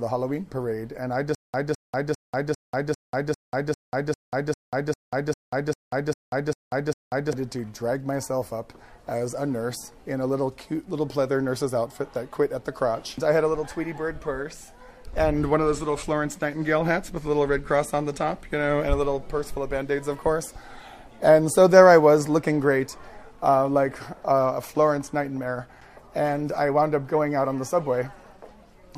the Halloween parade, and I decided to drag myself up as a nurse in a little cute little pleather nurse's outfit that quit at the crotch. I had a little Tweety Bird purse and one of those little Florence Nightingale hats with a little red cross on the top, you know, and a little purse full of band-aids, of course. And so there I was, looking great, uh, like uh, a Florence nightmare. And I wound up going out on the subway.